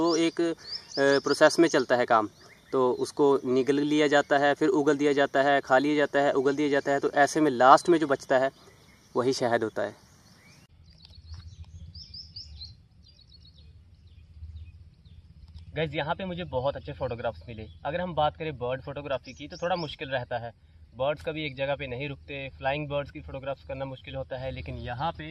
वो एक प्रोसेस में चलता है काम तो उसको निगल लिया जाता है फिर उगल दिया जाता है खा लिया जाता है उगल दिया जाता है तो ऐसे में लास्ट में जो बचता है वही शहद होता है गैस यहाँ पे मुझे बहुत अच्छे फोटोग्राफ्स मिले अगर हम बात करें बर्ड फोटोग्राफी की तो थोड़ा मुश्किल रहता है बर्ड्स कभी एक जगह पे नहीं रुकते फ्लाइंग बर्ड्स की फ़ोटोग्राफ्स करना मुश्किल होता है लेकिन यहाँ पे